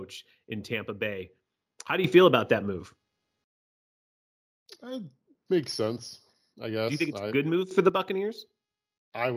coach in Tampa Bay. How do you feel about that move? I Makes sense, I guess. Do you think it's a good move for the Buccaneers? I would